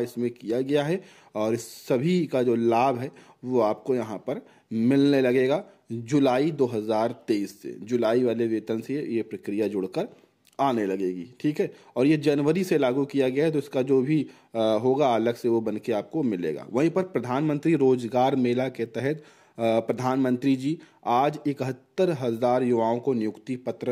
इसमें किया गया है और इस सभी का जो लाभ है वो आपको यहाँ पर मिलने लगेगा जुलाई 2023 से जुलाई वाले वेतन से ये प्रक्रिया जुड़कर आने लगेगी ठीक है और ये जनवरी से लागू किया गया है तो इसका जो भी आ, होगा अलग से वो बन के आपको मिलेगा वहीं पर प्रधानमंत्री रोजगार मेला के तहत प्रधानमंत्री जी आज इकहत्तर हज़ार युवाओं को नियुक्ति पत्र